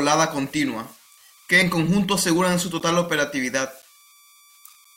colada continua, que en conjunto aseguran su total operatividad.